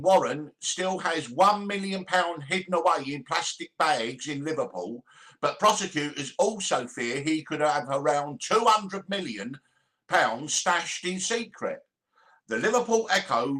Warren still has £1 million hidden away in plastic bags in Liverpool, but prosecutors also fear he could have around £200 million stashed in secret. The Liverpool Echo